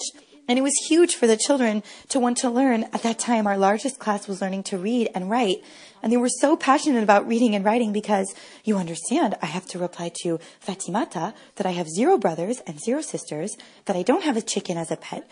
And it was huge for the children to want to learn. At that time, our largest class was learning to read and write, and they were so passionate about reading and writing because you understand, I have to reply to Fatimata that I have zero brothers and zero sisters, that I don't have a chicken as a pet,